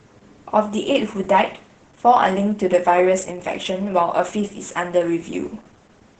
of the eight who died four are linked to the virus infection while a fifth is under review